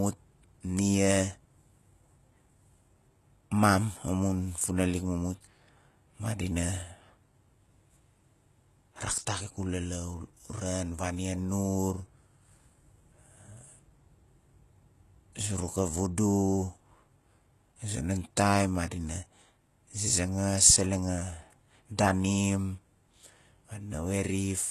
nia mam amun funalik mumut madina raktak ikula lauran vani nur zuruk a vudu a zonon taim madina zazangas zeleng a danim madina werif